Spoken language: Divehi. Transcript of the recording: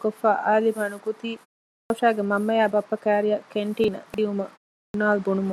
ހަވާލުކޮށްފައި އާލިމާ ނުކުތީ ކައުޝާގެ މަންމައާއި ބައްޕަ ކައިރިއަށް ކެންޓީނަށް ދިޔުމަށް ޔުނާލް ބުނުމުން